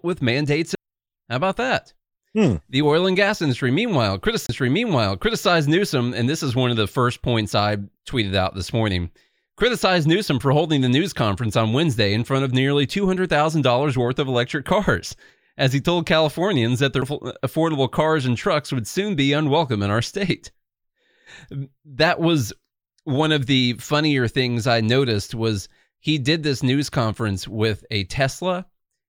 with mandates How about that? Hmm. The oil and gas industry, meanwhile, criticized Newsom, and this is one of the first points I tweeted out this morning criticized Newsom for holding the news conference on Wednesday in front of nearly $200,000 worth of electric cars, as he told Californians that the affordable cars and trucks would soon be unwelcome in our state. That was one of the funnier things I noticed was he did this news conference with a Tesla,